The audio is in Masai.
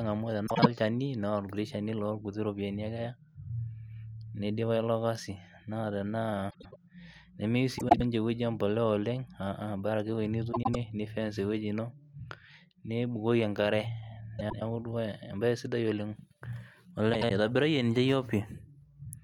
asara, bora ake ifesa nibukoki engare.